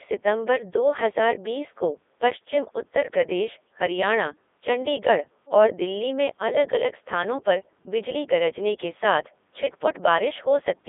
सितंबर, दो हजार बीस को पश्चिम उत्तर प्रदेश, हरियाणा, चंडीगढ़ और दिल्ली में अलग अलग स्थानों पर बिजली गरजने के साथ छिटपुट बारिश हो सकती